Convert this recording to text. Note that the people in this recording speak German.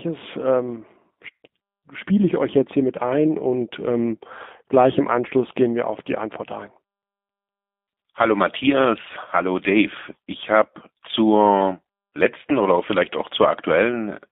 solches ähm, spiele ich euch jetzt hiermit ein und ähm, gleich im Anschluss gehen wir auf die Antwort ein. Hallo Matthias, hallo Dave. Ich habe zur letzten oder vielleicht auch zur aktuellen